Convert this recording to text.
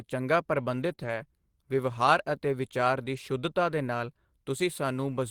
ਚੰਗਾ ਪਰਬੰਧਿਤ ਹੈ, ਵਿਵਹਾਰ ਅਤੇ ਵਿਚਾਰ ਦੀ ਸ਼ੁੱਧਤਾ ਦੇ ਨਾਲ, ਤੁਸੀਂ ਸਾਨੂੰ